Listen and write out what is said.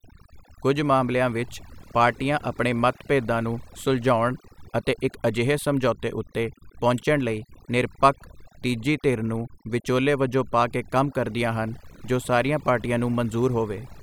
ਕੱਝ ਮਾਮਲਿਆਂ ਵਿੱਚ, ਪਾਰਟੀਆਂ ਆਪਣੇ ਮਤਭੇਦਾਂ ਨੂੰ ਸੁਲਝਾਉਣ ਅਤੇ ਇੱਕ ਅਜਿਹੇ ਸਮਝੌਤੇ ਉੱਤੇ ਪਹੁੰਚਣ ਲਈ ਨਿਰਪੱਖ ਤੀਜੀ ਧਿਰ ਨੂੰ ਵਿਚੋਲੇ ਵਜੋਂ ਪਾ ਕੇ ਕੰਮ ਕਰਦੀਆਂ ਹਨ, ਜੋ ਸਾਰੀਆਂ ਪਾਰਟੀਆਂ ਨੂੰ ਮਨਜ਼ੂਰ ਹੋਵੇ।